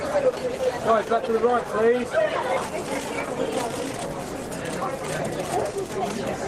Guys, back to the right, please.